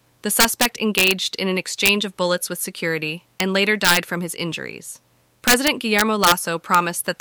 The suspect engaged in an exchange of bullets with security and later died from his injuries. President Guillermo Lasso promised that